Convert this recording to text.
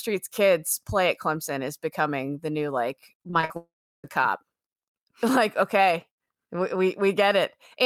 Street's kids play at Clemson is becoming the new like Mike a cop. like, okay, we, we, get it.